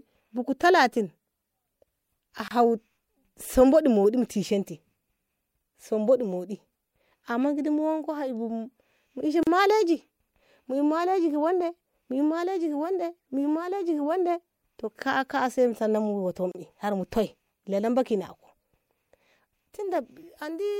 buhu talatin a hau samboɗi waɗi mu tishenti samboɗi wuɗi amman mu wanko haibu mu ishi maleji mu ishi maleji wanɗe mu ey maleji ka wanɗe to ka ka aseti ma sallama ma tum eh lelamba kinako tinda andi